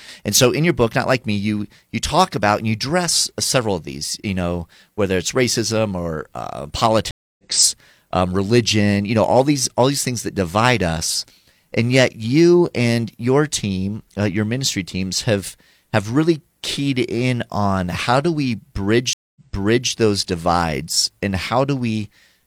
And so in your book, not like me, you you talk about and you address uh, several of these, you know, whether it's racism or uh, politics, um, religion, you know, all these all these things that divide us. And yet, you and your team, uh, your ministry teams, have have really keyed in on how do we bridge those divides and how do we